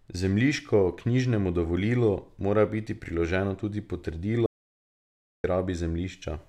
Zemljiškoknjižnemu dovolilu mora biti priloženo tudi potrdilo rabi zemljišča.